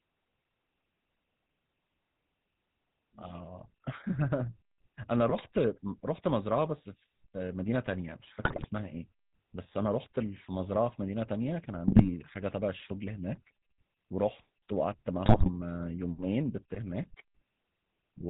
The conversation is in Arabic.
آه. انا رحت رحت مزرعة بس في مدينة تانية مش فاكر اسمها ايه بس انا رحت ال- في مزرعة في مدينة تانية كان عندي حاجة تبع الشغل هناك ورحت وقعدت معاهم آه، يومين بت هناك